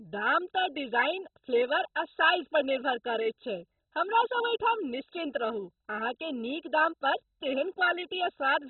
दाम तँ design, flavour आ साइज़ पर निर्भर करैत छै। हमरा सब ओहिठाम निश्चिन्त रहू, अहाँकेँ नीक दाम पर तेहन क्वालिटी आ स्वाद